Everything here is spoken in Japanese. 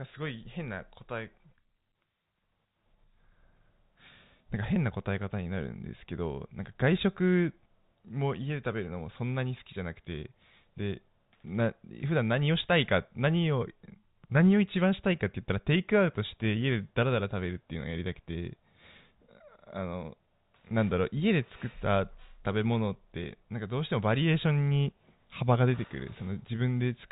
かすごい変な答えなんか変な答え方になるんですけどなんか外食も家で食べるのもそんなに好きじゃなくてでな普段何をしたいか何を何を一番したいかって言ったらテイクアウトして家でダラダラ食べるっていうのをやりたくてあのなんだろう家で作った食べ物ってなんかどうしてもバリエーションに幅が出てくるその自分で作